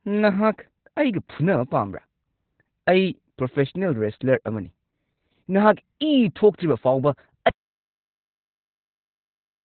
ꯅꯍꯥꯛ ꯑꯩꯒ ꯐꯨꯅꯕ ꯄꯥꯝꯕ꯭ꯔꯥ? ꯑꯩ ꯄ꯭ꯔꯣꯐꯦꯁꯅꯦꯜ ꯔꯦꯁꯠꯂꯔ ꯑꯃꯅꯤ! ꯅꯍꯥꯛ ꯏ ꯊꯣꯛꯇ꯭ꯔꯤꯕ ꯐꯥꯎꯕ